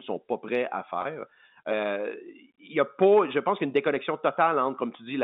sont pas prêts à faire. Euh, il y a pas, je pense qu'une déconnexion totale entre, comme tu dis, la